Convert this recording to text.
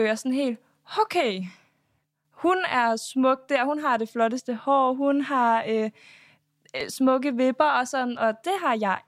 jeg sådan helt, okay, hun er smuk der, hun har det flotteste hår, hun har øh, øh smukke vipper og sådan, og det har jeg